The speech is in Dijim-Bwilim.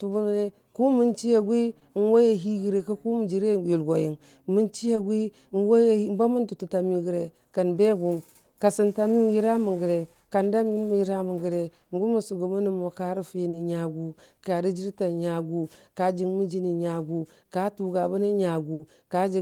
tʊmən ne ka mən chi agwi waiye hi gərə kə ku jara yʊlgoi yəng mən chi agwi "waiye" bamən dʊtəta miyʊ gəre kən be gʊng kasənta miyʊ yəra mən yəre kan da miyang mən yəra mən gəre gʊ mən sʊgʊmən mo karə fini nyugʊ kurə jɨr tang nyagʊ ka jəngmən jəni nyagʊ ka tagabənə nyagʊ ka